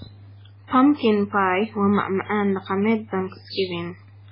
Pumpkin pie waa macmacaan dhaqameed Thanksgiving.